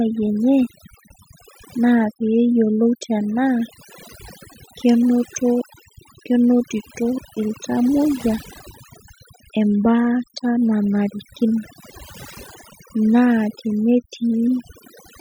enye. naa peeyiolou tenaa menotito iltamoyia ebaata naanarikino. naa tenetii